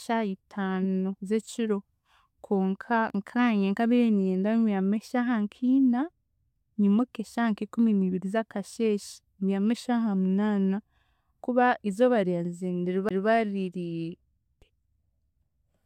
shaaha itaano z'ekiro konka nkaanye nkaabire niinyenda mbyame shaaha nka ina, nyimuke shaaha ikumi niibiri z'akasheeshe nyaame eshaaha munaana kuba izooba ryangye niriba riri,